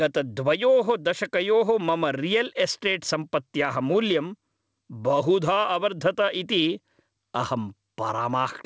गत द्वयोः दशकयोः मम रियल् एस्टेट् सम्पत्त्याः मूल्यं बहुधा अवर्धत इति अहं परमाह्लादितः